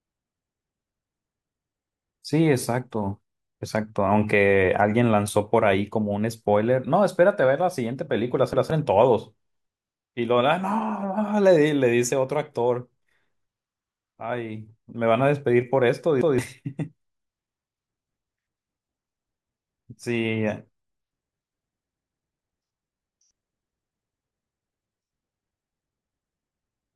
Sí, exacto, exacto. Aunque alguien lanzó por ahí como un spoiler. No, espérate a ver la siguiente película, se mueren todos. Y lo, "Ah, no, no", le, di- le dice otro actor. Ay, me van a despedir por esto, dice. Sí,